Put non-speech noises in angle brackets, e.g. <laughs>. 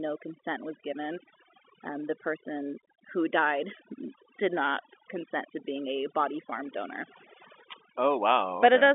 no consent was given. Um, the person who died <laughs> did not consent to being a body farm donor. Oh wow! Okay. But it does